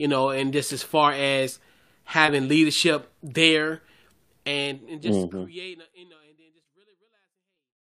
you know and just as far as having leadership there and and just mm-hmm. creating you know and then just really realizing hey